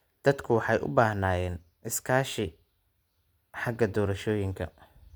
Dadku waxay u baahnaayeen iskaashi xagga doorashooyinka.